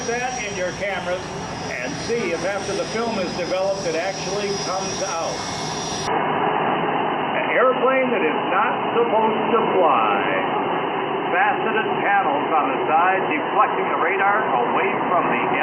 that in your cameras and see if after the film is developed it actually comes out. An airplane that is not supposed to fly. Faceted panels on the side deflecting the radar away from the